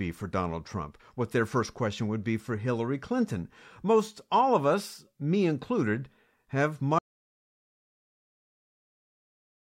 be for Donald Trump, what their first question would be for Hillary Clinton. Most all of us, me included, have